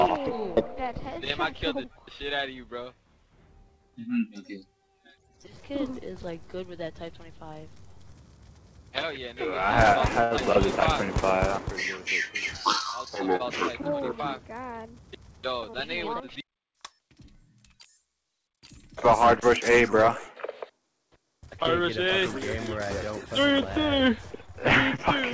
Damn, I killed the shit out of you, bro. Mm -hmm, okay. This kid is like good with that Type 25. Hell yeah, nigga. I, have, I love the Type 25. I'm pretty good with it. I was about 25. Oh my god. Yo, that nigga with the a hard rush A, bro. Hard rush A! Three, two!